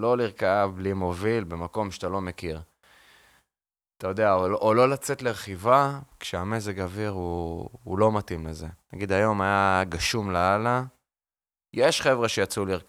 לא לרכב בלי מוביל במקום שאתה לא מכיר. אתה יודע, או, לא, או לא לצאת לרכיבה כשהמזג אוויר הוא, הוא לא מתאים לזה. נגיד, היום היה גשום לאללה, יש חבר'ה שיצאו